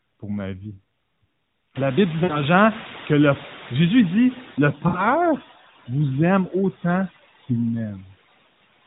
pour ma vie. La Bible dit Jean que le, Jésus dit, le Père vous aime autant qu'il m'aime.